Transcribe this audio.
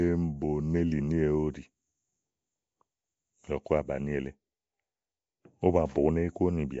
bonélìníè ówo ɖi lɔ̀ku àbàni èle, ówó ba bòoné kɔówò nì bìà